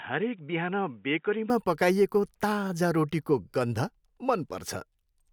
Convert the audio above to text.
हरेक बिहान बेकरीमा पकाइएको ताजा रोटीको गन्ध मन पर्छ।